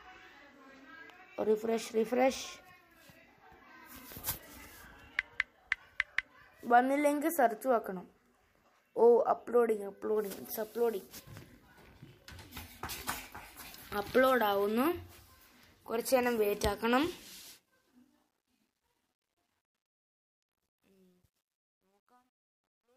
refresh refresh വന്നില്ലെങ്കിൽ search വെക്കണം oh uploading uploading it's uploading upload ആവുന്നു കുറച്ച് നേരം വെയിറ്റ് ആക്കണം നോക്കാം അപ്ലോഡിങ്